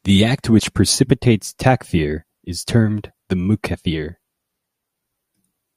The act which precipitates takfir is termed the mukaffir.